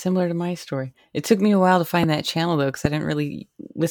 similar to my story. It took me a while to find that channel though, because I didn't really listen